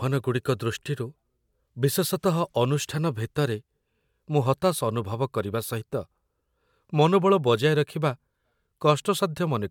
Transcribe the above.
ଆହ୍ୱାନଗୁଡ଼ିକ ଦୃଷ୍ଟିରୁ, ବିଶେଷତଃ ଅନୁଷ୍ଠାନ ଭିତରେ, ମୁଁ ହତାଶ ଅନୁଭବ କରିବା ସହିତ ମନୋବଳ ବଜାୟ ରଖିବା କଷ୍ଟସାଧ୍ୟ